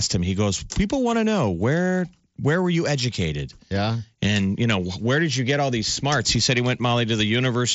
him. He goes, "People want to know where where were you educated? Yeah, and you know where did you get all these smarts?" He said he went Molly to the University